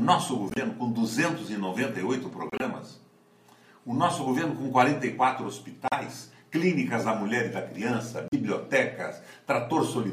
nosso governo com 298 programas, o nosso governo com 44 hospitais, clínicas da mulher e da criança, bibliotecas, trator